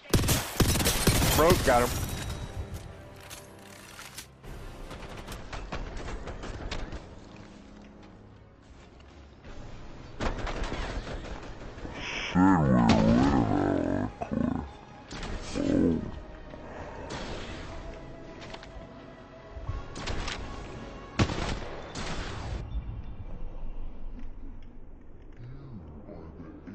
Broke, got him. I said we were winning that one, Corey. Whoa. by the